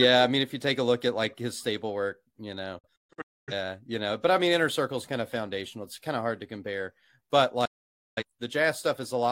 yeah, I mean, if you take a look at like his stable work, you know, for sure, yeah, you know, but I mean, inner circle is kind of foundational. It's kind of hard to compare, but like, the jazz stuff is a lot